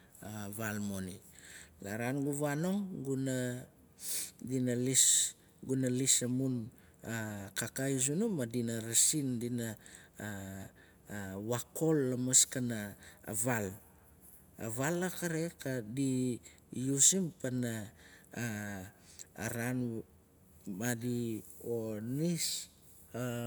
vaal moni. La raan gu vanong. guna. guna lis amun kakaai sunum. ma dina rasin o dina waakol lamaskana vaal. A vaal akare. di yusim pana a raan maadi. o nis amun